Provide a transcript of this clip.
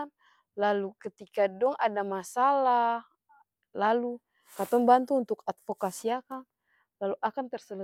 lalu ketika dong ada masala, lalu katong bantu untuk advokasi akang, lalu akang